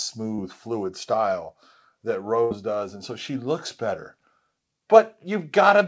smooth fluid style that Rose does and so she looks better. But you've got to